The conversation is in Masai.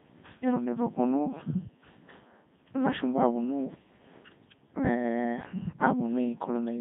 eton itu eponu ilashumpa aponu eh aponu ai colonise